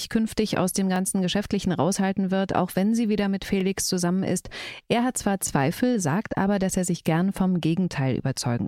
künftig aus dem ganzen Geschäftlichen raushalten wird, auch wenn sie wieder mit Felix zusammen ist. Er hat zwar Zweifel, sagt aber, dass er sich gern vom Gegenteil überzeugen